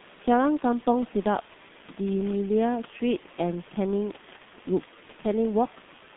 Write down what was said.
Jalan Kampong Siglap D'Almeida Street and Canning Canning Walk